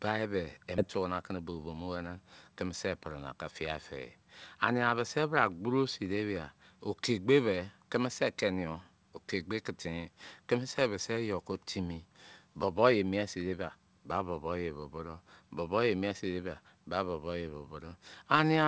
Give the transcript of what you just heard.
bai be emini tio ni akini boi bo mu weri nia ki kimise pri naki fiyai fiyi ama bisi bra gboro sin de bia oke gbe be kimise keni yo okegbe ke tin yi kimise bisi yo ko timi bo bo ye mien sin de bia ba bo bo ye bo bodor amia